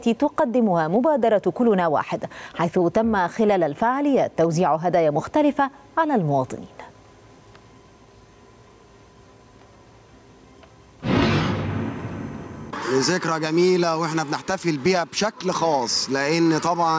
التي تقدمها مبادرة كلنا واحد حيث تم خلال الفعاليات توزيع هدايا مختلفة على المواطنين ذكرى جميلة واحنا بنحتفل بيها بشكل خاص لأن طبعا